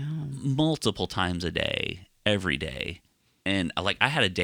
know. Multiple times a day, every day. And uh, like I had a day